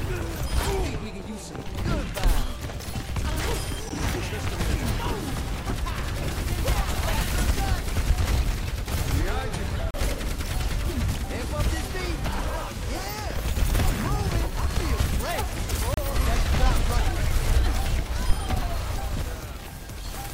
I think we can use some